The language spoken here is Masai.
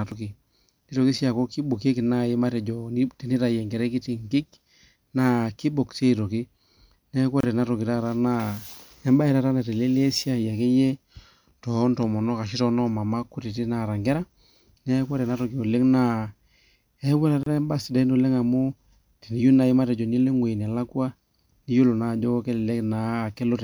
enatoki nitoki sii aaku kibokieki naaji matejo tenitai enkerai kiti inkik naa kibok sii aitoki neku ore enatoki taata naa embaye taata naitelelia esiai akeyie tontomonok ashu tonomama kutiti naata inkera neku ore enatoki oleng naa eyawua taata imbaa sidain amu tiniyieu naaji matejo nilo eng'uei nelakua niyiolo naa ajo kelelek naa akelut